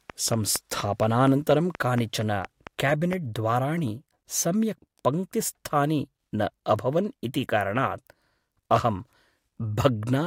संस्थापनानन्तरं कानिचन क्याबिनेट् द्वाराणि सम्यक् पङ्क्तिस्थानि न अभवन् इति कारणात् अहं भग्नाशः